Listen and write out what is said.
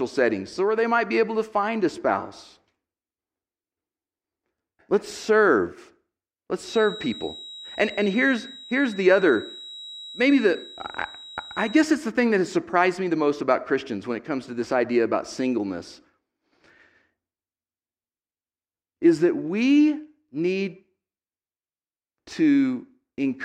settings, so or they might be able to find a spouse. Let's serve. Let's serve people. And, and here's, here's the other, maybe the, I guess it's the thing that has surprised me the most about Christians when it comes to this idea about singleness is that we need to